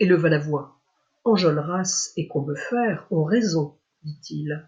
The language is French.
éleva la voix :— Enjolras et Combeferre ont raison, dit-il